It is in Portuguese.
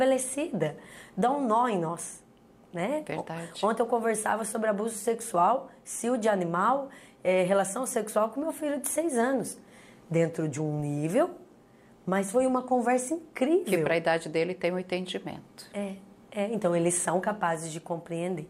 estabelecida. Dá um nó em nós. Né? Verdade. Ontem eu conversava sobre abuso sexual, cio de animal, é, relação sexual com meu filho de 6 anos dentro de um nível, mas foi uma conversa incrível. Que para a idade dele tem o um entendimento. É, é, então eles são capazes de compreender.